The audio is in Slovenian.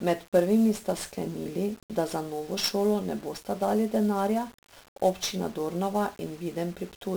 Med prvimi sta sklenili, da za novo šolo ne bosta dali denarja, občini Dornava in Videm pri Ptuju.